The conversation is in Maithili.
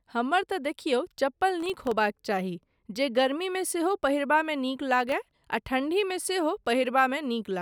हमर तऽ देखियौ, चप्पल नीक होयबाक चाही जे गर्मीमे सेहो पहिरबामे नीक लगय आ ठण्डीमे सेहो पहिरबामे नीक